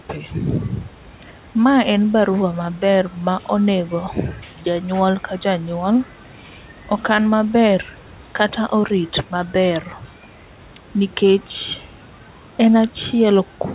Ma en barua maber ma onego janyuol ka janyuol okan maber kata orit maber nikech en achiel